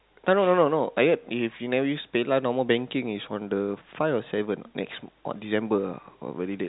no no no no I heard if you never use PayNow normal banking is from the five or seven next or December ah !wah! very late